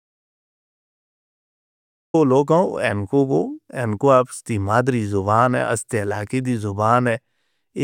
لوکوں این کو گو، این کو اپنی مادری زبان ہے، اس تے علاقے دی زبان ہے۔